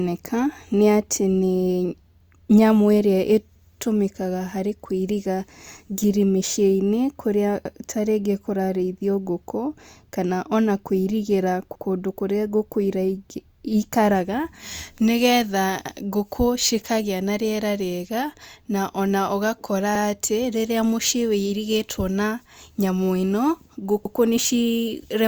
kĩroneka, nĩ atĩ nĩ nyamũ ĩrĩa ĩtũmĩkaga harĩ kũiriga ngiri mĩciĩnĩ, kũrĩa tarĩngĩ kũrarĩithio ngũkũ, kana ona kũirigĩra kũndũ kũrĩa ngũkũ ĩkaraga, nĩgetha ngũkũ cikagĩa na rĩera rĩega, na ona ũgakora atĩ, rĩrĩa mũciĩ wĩirigĩtwo na nyamũ ĩno, ngũkũ nĩciremagwo